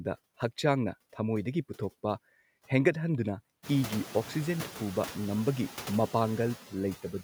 ꯍꯛꯆꯥꯡꯅ ꯊꯃꯣꯏꯗꯒꯤ ꯄꯨꯊꯣꯛꯄ ꯍꯦꯟꯒꯠꯍꯟꯗꯨꯅ ꯏꯒꯤ ꯑꯣꯛꯁꯤꯖꯦꯟ ꯄꯨꯕ ꯉꯝꯕꯒꯤ ꯃꯄꯥꯡꯒꯜ ꯂꯩꯇꯕꯗꯨ